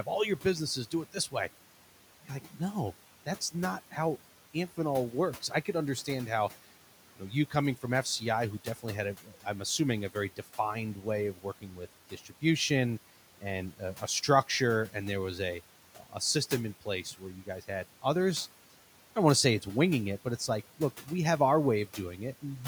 have all your businesses do it this way you're like no that's not how Amphenol works i could understand how you know you coming from fci who definitely had a i'm assuming a very defined way of working with distribution and a, a structure and there was a a system in place where you guys had others I don't want to say it's winging it, but it's like, look, we have our way of doing it, and